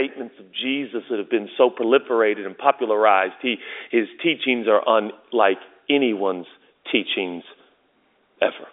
statements of Jesus that have been so proliferated and popularized. He, his teachings are unlike anyone's teachings ever.